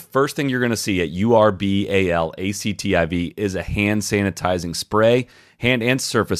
first thing you're going to see at U R B A L A C T I V is a hand sanitizing spray, hand and surface